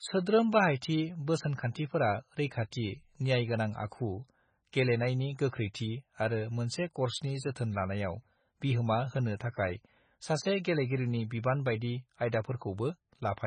सोद्रोम बाहायथि बोसोनखान्थिफोरा रैखाथि, न्याय गोनां आखु, गेलेनायनि गोख्रैथि आरो मोनसे कर्सनि जोथोन लानायाव बिहोमा होनो थाखाय सासे गेलेगिरिनि बिबान बायदि आयदाफोरखौबो